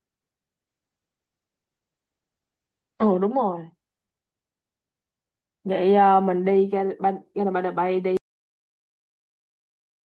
ừ đúng rồi Vậy à, mình đi ra ban ra là ban bay đi